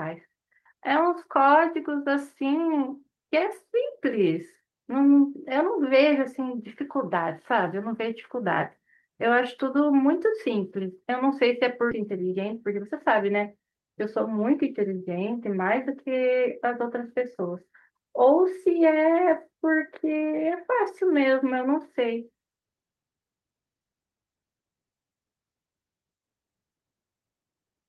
faz. É uns códigos assim que é simples. Não, eu não vejo assim dificuldade, sabe? Eu não vejo dificuldade. Eu acho tudo muito simples. Eu não sei se é porque inteligente, porque você sabe, né? Eu sou muito inteligente, mais do que as outras pessoas. Ou se é porque é fácil mesmo, eu não sei.